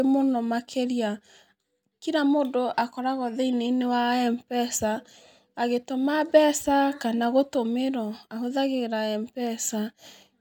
mũno makĩria, kira mũndũ akoragwo thĩinĩ-inĩ wa MPESA, agĩtúma mbeca, kana gũtũmĩrwo, ahũthagĩra Mpesa,